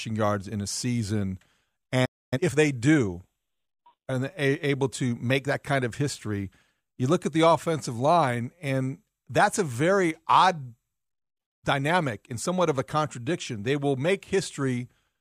yards in a season. And if they do, and able to make that kind of history, you look at the offensive line, and that's a very odd dynamic and somewhat of a contradiction. They will make history